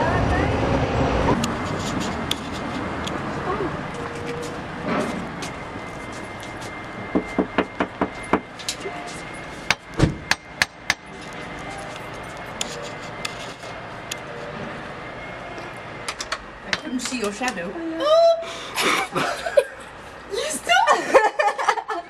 I couldn't see your shadow. Oh!